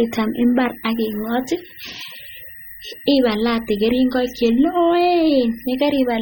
karitem mbar anyun akingot ibalate keringonik chelooen yekaibal